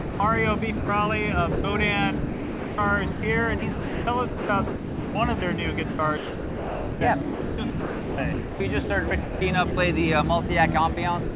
Mario Bifarali of Godin guitars here, and he's going to tell us about one of their new guitars uh, that, yep. that we just heard play. So you just heard Ric Latina play the uh, MultiAc Ambiance